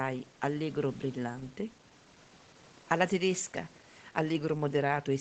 allegro brillante, alla tedesca, allegro moderato e